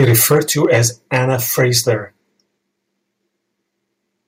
referred to as Anna Freisler.